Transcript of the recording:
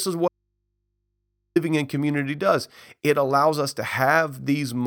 is what living in community does. It allows us to have these